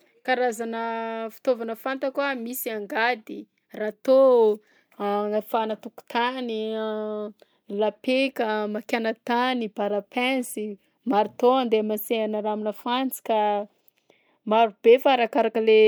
Karazana fitaovana fantako a: misy angady, râteau amafana tokotany, lapika amakiàna tany, barre à pinsy, marteau andeha amasihana raha aminà fantsika, marobe fa arakaraka le